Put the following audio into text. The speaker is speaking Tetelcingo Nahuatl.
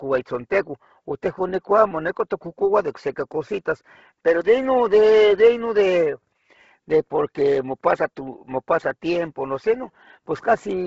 itzonticon, uan tejuan nican amoh, nican quincocoua de ocsiqui cositas. pero de Inon, de Inon de porque mopatla tiempo noso inoh, pos casi